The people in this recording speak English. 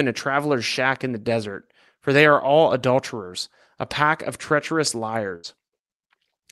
in a traveler's shack in the desert, for they are all adulterers, a pack of treacherous liars.